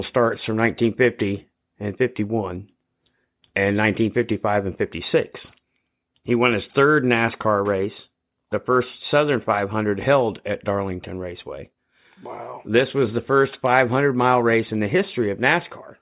starts from 1950 and 51 and 1955 and 56. He won his third NASCAR race, the first Southern 500 held at Darlington Raceway. Wow. This was the first 500 mile race in the history of NASCAR.